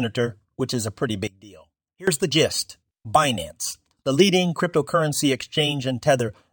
senator, which is a pretty big deal. Here's the gist Binance, the leading cryptocurrency exchange, and Tether,